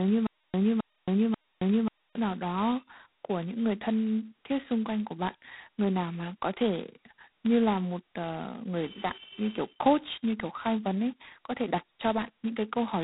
nếu nào đó của những người thân thiết xung quanh của bạn, người nào mà có thể như là một, ờ, người dạng như kiểu coach, như kiểu khai vấn ấy, có thể đặt cho bạn những cái câu hỏi